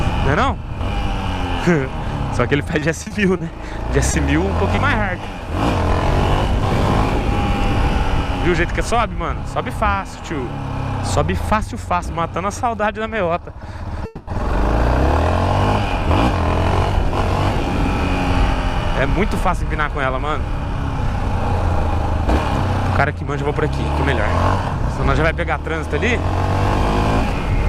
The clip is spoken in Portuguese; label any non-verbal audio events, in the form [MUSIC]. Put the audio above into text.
Não é não? [LAUGHS] Só que ele pede S1000, né? De S1000 um pouquinho mais hard. Viu o jeito que sobe, mano? Sobe fácil, tio. Sobe fácil, fácil, matando a saudade da meiota. É muito fácil empinar com ela, mano. O cara que manja, eu vou por aqui, que melhor. Senão nós já vai pegar trânsito ali.